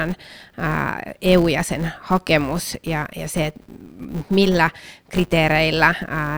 EU-jäsen hakemus ja, ja se, että millä kriteereillä ää,